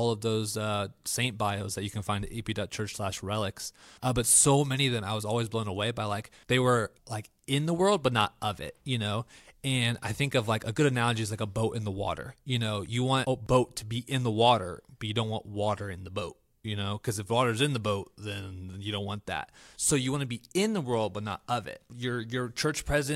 of those uh, saint bios that you can find at ep.church/relics, uh, but so many of them I was always blown away by like they were like in the world but not of it you know and i think of like a good analogy is like a boat in the water you know you want a boat to be in the water but you don't want water in the boat you know because if water's in the boat then you don't want that so you want to be in the world but not of it your your church presence